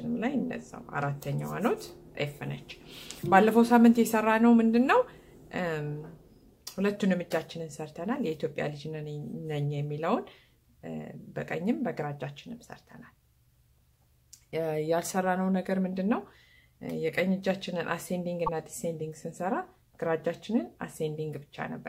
ላይ እንደዛው አራተኛዋ ኖት ኤፍ ነች። ባለፈው ሳምንት የሰራ ነው ምንድን ነው ሁለቱንም እጃችንን ሰርተናል። የኢትዮጵያ ልጅ ነኝ የሚለውን በቀኝም በግራ እጃችንም ሰርተናል። ያልሰራነው ነገር ምንድን ነው? የቀኝ እጃችንን አሴንዲንግ እና ዲሴንዲንግ ስንሰራ ግራ እጃችንን አሴንዲንግ ብቻ ነበር